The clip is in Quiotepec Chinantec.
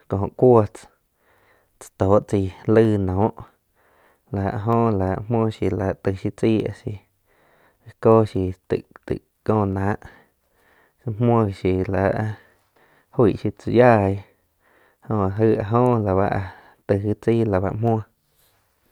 có cuoh tzá, tzá toh chai laig noh, lah áh jo lah mhuo shiu la tai shiu tzai asi kó shiu taig có nah tzi muoh gi shiu lah oig shiu tzá yaih jo aig áh jo la báh taig gi chai la ba muoh.